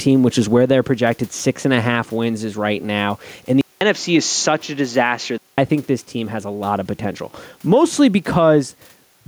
team, which is where their projected six and a half wins is right now. And the NFC is such a disaster that I think this team has a lot of potential, mostly because